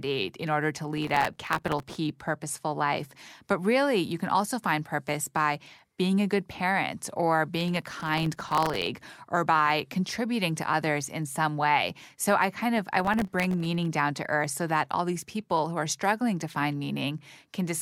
in order to lead a capital P purposeful life. But really, you can also find purpose by being a good parent or being a kind colleague or by contributing to others in some way. So I kind of I want to bring meaning down to earth so that all these people who are struggling to find meaning can